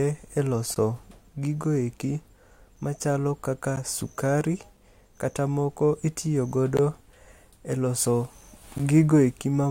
e loso gigo eki machalo kaka sukari kata moko iotiyogodo e loso gigoeki